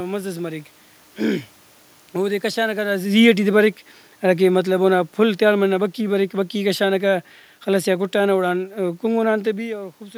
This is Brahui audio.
مزہ ئس مریک(voice)اودے کشارک ہرا زی ئٹی تے بریک ہراکہ مطلب اونا پھل تیا ہندا بھکی بریک بھکی ئے کشانکہ خل ئسے آ کُٹانہ گڑا کُنگنہ آن تہ بھی اور خوبصورت